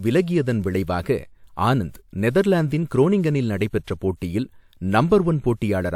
விலகியதன் விளைவாக, ஆனந்த் நெதர்லாந்தின் குரோனிங்கனில் நடைபெற்ற போட்டியில் நம்பர் ஒன் போட்டியாளராக